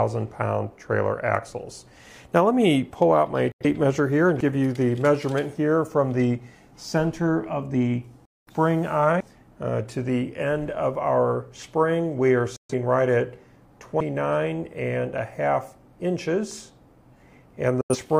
pound trailer axles. Now let me pull out my tape measure here and give you the measurement here from the center of the spring eye uh, to the end of our spring. We are sitting right at 29 and a half inches. And the